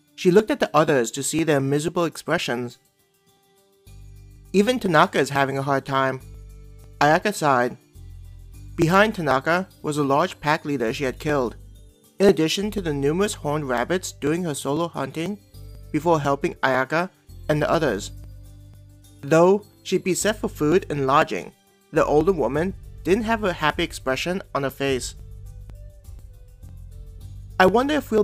She looked at the others to see their miserable expressions. Even Tanaka is having a hard time. Ayaka sighed. Behind Tanaka was a large pack leader she had killed, in addition to the numerous horned rabbits doing her solo hunting before helping Ayaka and the others. Though she'd be set for food and lodging, the older woman didn't have a happy expression on her face. I wonder if we'll